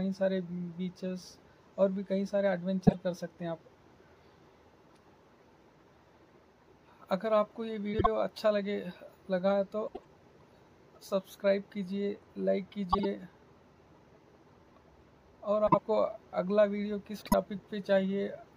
कई सारे बीचेस और भी कई सारे एडवेंचर कर सकते हैं आप अगर आपको ये वीडियो अच्छा लगे लगा है तो सब्सक्राइब कीजिए लाइक कीजिए और आपको अगला वीडियो किस टॉपिक पे चाहिए